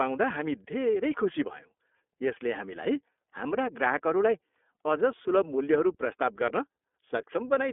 पाउँदा हामी धेरै खुसी भयौँ, यसले हामीलाई हाम्रा ग्राहकहरूलाई अझ सुलभ मूल्यहरू प्रस्ताव गर्न सक्षम